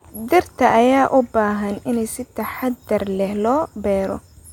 Dhirta ayaa u baahan in si taxadar leh loo beero.